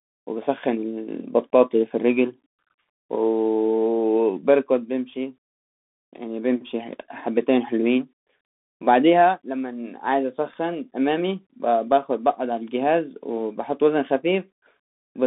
وبسخن البطاط اللي في الرجل وبركض بمشي يعني بمشي حبتين حلوين وبعديها لما عايز أسخن أمامي ب- باخد بقعد على الجهاز وبحط وزن خفيف